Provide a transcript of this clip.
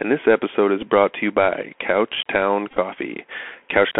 and this episode is brought to you by Couchtown Coffee. Couchtown